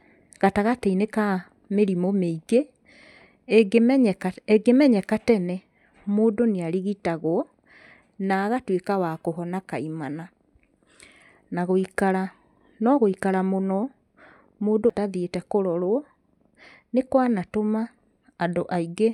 gatagatĩ-inĩ ka mĩrimũ mĩingĩ, ĩngĩmenyeka, ĩngĩmenyeka tene mũndũ nĩarigitagwo na agatuĩka wa kũhona kaimana. Na gũikara, no gũikara mũno mũndũ atathiĩte kũrorwo nĩ kwanatũma andũ aingĩ